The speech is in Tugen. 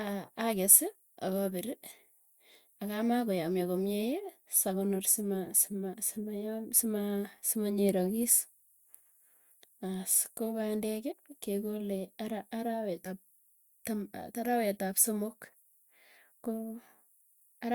Aa akesi akapiri ak amaa koyomio. komiei sakonor sima sima simayam sima sima simanyerakiis. Aas ko pandeki kekole ara arawet ap tam arawet ab somok. Koo